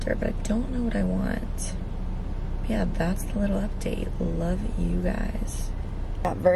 but I don't know what I want. But yeah, that's the little update. Love you guys. Got verde